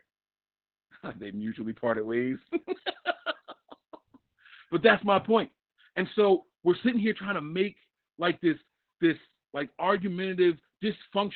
they mutually parted ways. but that's my point. And so we're sitting here trying to make like this this like argumentative dysfunctional